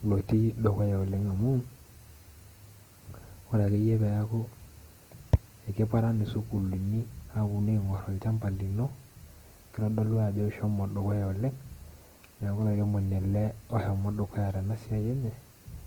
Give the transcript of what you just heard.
otii dukuya oleng amu ore akeyie pee eku ekiparan sukuulini aponu aingor olchampa lino kitodolu ajo ishomo dukuya oleng, neeku olairemoni ele oshomo dukuya tenasiai enye